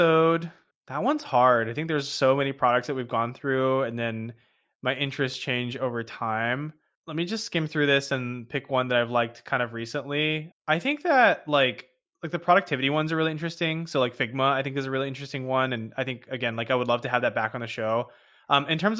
episode. That one's hard. I think there's so many products that we've gone through, and then my interests change over time. Let me just skim through this and pick one that I've liked kind of recently. I think that like like the productivity ones are really interesting. So like Figma, I think is a really interesting one, and I think again, like I would love to have that back on the show. Um, in terms